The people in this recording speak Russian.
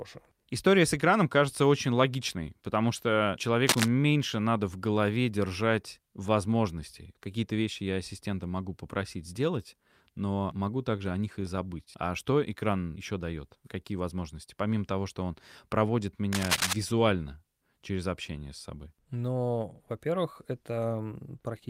тоже. История с экраном кажется очень логичной, потому что человеку меньше надо в голове держать возможностей. Какие-то вещи я ассистента могу попросить сделать, но могу также о них и забыть. А что экран еще дает? Какие возможности? Помимо того, что он проводит меня визуально через общение с собой. Но, во-первых, это